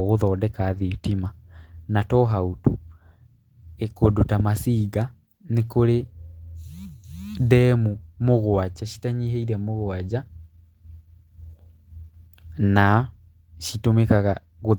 gũthondeka thitima. Na to hau tu kũndũ ta Masinga nĩ kũrĩ ndemu citanyihĩire mũgwanja na citũmĩkaga